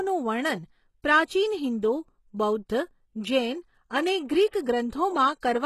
વર્ણન પ્રાચીન હિંદુ, બૌદ્ધ, જૈન અને ગ્રીક ગ્રંથોમાં